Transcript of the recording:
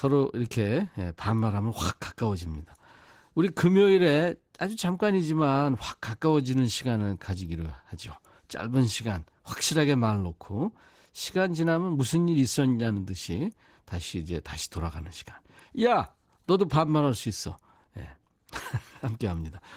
서로 이렇게 예, 반말하면 확 가까워집니다. 우리 금요일에 아주 잠깐이지만 확 가까워지는 시간을 가지기로 하죠. 짧은 시간 확실하게 말 놓고 시간 지나면 무슨 일 있었냐는 듯이 다시 이제 다시 돌아가는 시간. 야, 너도 반말할 수 있어. 예. 함께 합니다.